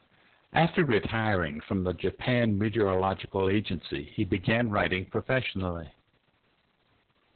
After retiring from the Japan Meteorological Agency, he began writing professionally.